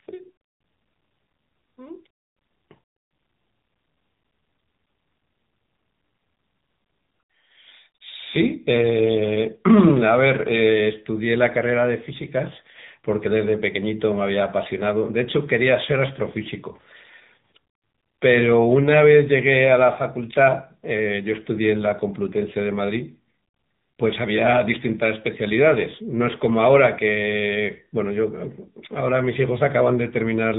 Sí, eh, a ver, eh, estudié la carrera de físicas porque desde pequeñito me había apasionado. De hecho, quería ser astrofísico, pero una vez llegué a la facultad, eh, yo estudié en la Complutense de Madrid, pues había distintas especialidades. No es como ahora que, bueno, yo ahora mis hijos acaban de terminar